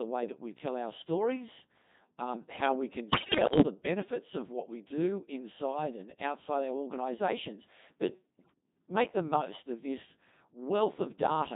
way that we tell our stories, um, how we can sell the benefits of what we do inside and outside our organizations, but make the most of this wealth of data